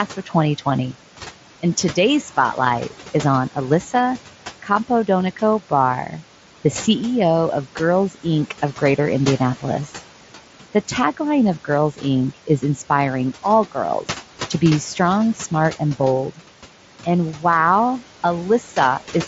of 2020. And today's spotlight is on Alyssa Campodonico Barr, the CEO of Girls Inc. of Greater Indianapolis. The tagline of Girls Inc. is inspiring all girls to be strong, smart, and bold. And wow, Alyssa is